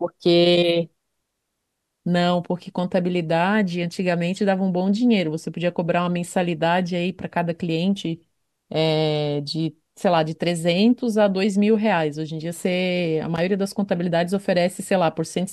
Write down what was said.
porque Não, porque contabilidade antigamente dava um bom dinheiro. Você podia cobrar uma mensalidade aí para cada cliente eh, de, sei lá, de trezentos a dois mil reais. Hoje em dia você, a maioria das contabilidades oferece, sei lá, por